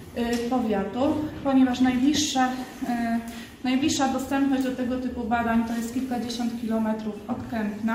e, powiatu, ponieważ najbliższa, e, najbliższa dostępność do tego typu badań to jest kilkadziesiąt kilometrów od Kępna.